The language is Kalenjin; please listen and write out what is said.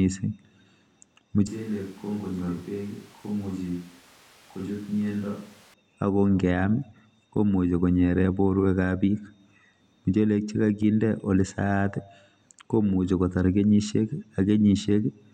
mising muchelek kongonyor bek komuchi kochut miando akongeam komuchi konyere borwekab bik muchelek chekakinde ole saat komuchi kotar kenyisiek ak kenyisiek